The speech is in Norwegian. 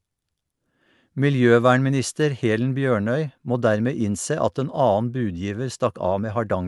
Miljøvernminister Helen Bjørnøy må dermed innse at en annen budgiver stakk av med